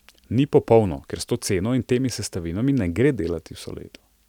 Ni popolno, ker s to ceno in temi sestavinami ne gre delati vse leto.